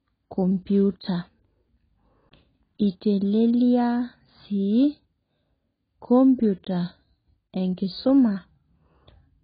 computer iteleliaa sii computer enkisuma.